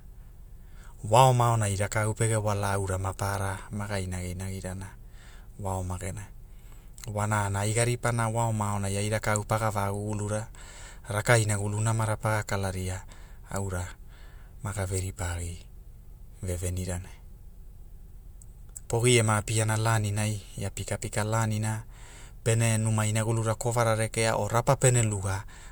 wa oma aonai rakau pege wala aura mapara maga inagi inagi rana, wa oma gena, wanana ai ga ripana wa oma aonai ai rakau paga va gugulura, raka inagulu namara pagakala ria, aura, maga ve ripagi, vevenirana, pogi ema apiana laninai e pikapika lanina, pene numa inagulura kovara rekea o rapa pene luga,